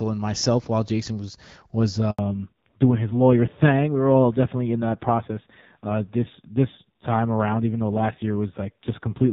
and myself while Jason was was um, doing his lawyer thing. We were all definitely in that process uh, this this time around, even though last year was like just completely